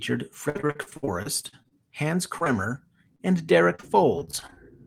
featured Frederic Forrest, Hans Kremer and Derek Fowlds.